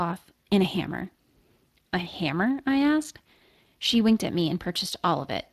and a hammer. A hammer? I asked. She winked at me and purchased all of it,